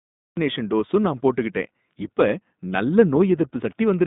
Vaccination டோசும் நான் போட்டுகிட்டேன். இப்ப நல்ல நோய் எதிர்ப்பு சக்தி